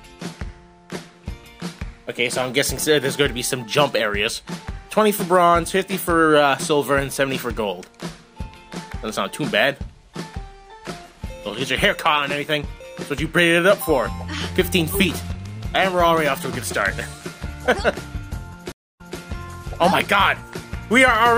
Okay, so I'm guessing uh, there's going to be some jump areas. 20 for bronze, 50 for uh, silver, and 70 for gold. Doesn't sound too bad. Don't get your hair caught on anything. That's what you braided it up for. 15 feet. And we're already off to a good start. oh my god! We are